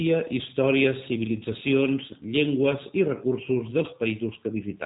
història, civilitzacions, llengües, i recursos dels països que visità.